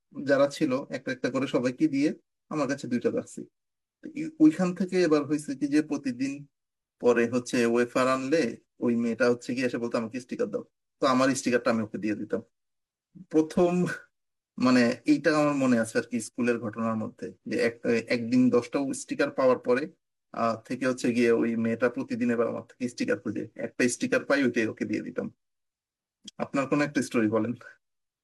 যারা ছিল একটা একটা করে সবাইকে দিয়ে আমার কাছে দুইটা রাখছি তো এই- ওইখান থেকে এবার হয়েছে কি যে প্রতিদিন পরে হচ্ছে ওয়েফার আনলে ওই মেয়েটা হচ্ছে গিয়ে এসে বলতো আমাকে স্টিকার দাও তো আমার স্টিকারটা আমি ওকে দিয়ে দিতাম প্রথম মানে এইটা আমার মনে আছে আর কি স্কুলের ঘটনার মধ্যে যে এক একদিন দশটা স্টিকার পাওয়ার পরে আহ থেকে হচ্ছে গিয়ে ওই মেয়েটা প্রতিদিন এবার আমার থেকে স্টিকার খুঁজে একটা স্টিকার পাই ওইটাই ওকে দিয়ে দিতাম আপনার কোনো একটা স্টোরি বলেন